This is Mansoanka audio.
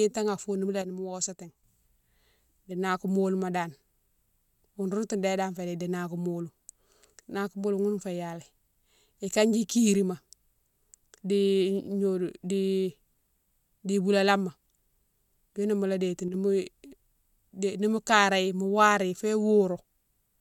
yitane an fonouma, ni mo léni mo wosatini. Di nakamolima dane roundoutou dé dane fénan idini nakamole, nakamole ghounou fé yalé, ikandji kirima di gnodiou, di-di boulalama youne mola déti nimo kanraghi mo wari fo wourou